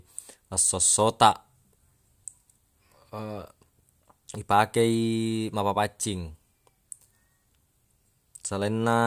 essosso taq ipakei mappapaccing selainna